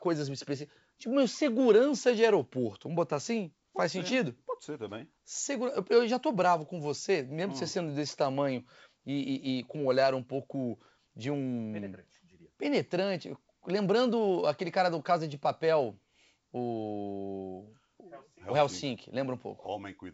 coisas específicas. Tipo, meu, segurança de aeroporto. Vamos botar assim? Pode Faz ser. sentido? Pode ser também. Segura... Eu já tô bravo com você, mesmo hum. você sendo desse tamanho e, e, e, com um olhar um pouco de um. Penetrante, diria. Penetrante. Lembrando aquele cara do Casa de Papel, o. É o Helsinki, lembra um pouco. Homem cuida